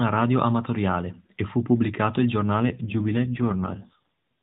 una radio amatoriale e fu pubblicato il giornale "Jubilee Journal".